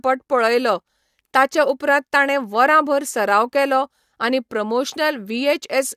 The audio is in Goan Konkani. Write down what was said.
पळयलो, ताचे उपरांत ताणें वरांभर सराव केलो आनी प्रमोशनल व्हीएचएस